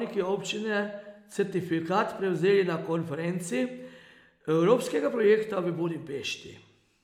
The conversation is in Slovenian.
občine certifikat prevzeli na konferenci evropskega projekta v Budimpešti.